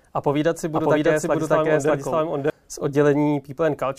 A povídat si budu také s Ladislavem Onderkou z oddělení People and Culture